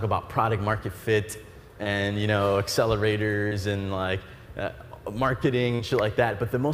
about product market fit and, you know, accelerators and like uh, marketing and shit like that. But the most